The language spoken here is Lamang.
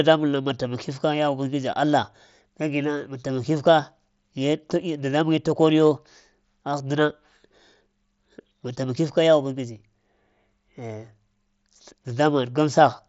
dadambuŋna ma tamakif ka ya ubangiji allah kagina ma tamakifla a naye 't' dadambuŋee takoɗiyo, ah dina ma tamakifka ya ubangiji dadabuaɗ gamsagh.